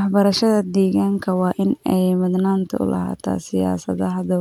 Waxbarashada deegaanka waa in ay mudnaanta u lahaataa siyaasadaha